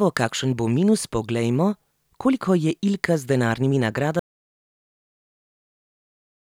kakšen bo minus, poglejmo, koliko je Ilka z denarnimi nagradami lani.